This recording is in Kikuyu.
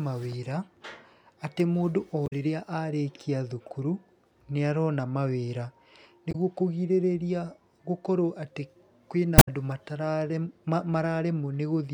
mawĩram atĩ mũndũ o rĩrĩa arĩkia thukuru nĩ arona mawĩra. Nĩguo kũgirĩrĩria gũkorwo atĩ kwĩna andũ mararemwo nĩ gũthiĩ